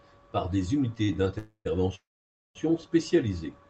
par des unités d'intervention spécialisées.